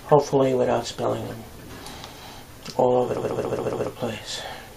hopefully without spilling them all over the place.